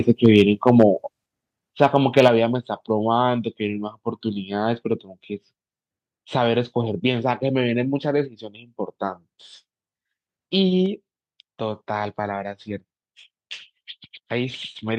dice que vienen como, o sea, como que la vida me está probando, que vienen más oportunidades, pero tengo que saber escoger bien, o sea, que me vienen muchas decisiones importantes. Y total, palabra cierta. Ahí sí me